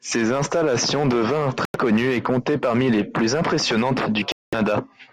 Ces installations devinrent très connues et comptaient parmi les plus impressionnantes du Canada.